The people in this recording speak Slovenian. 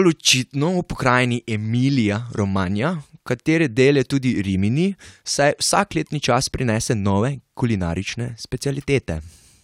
bolj očitno v pokrajini Emilija Romanja, katere del je tudi Rimini, saj vsak letni čas prinese nove kulinarične specialitete.